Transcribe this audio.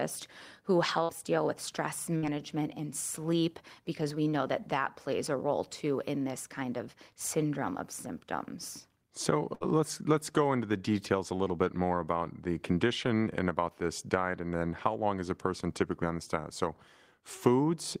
who helps deal with stress management and sleep because we know that that plays a role too in this kind of syndrome of symptoms. So uh, let's let's go into the details a little bit more about the condition and about this diet, and then how long is a person typically on the diet? So foods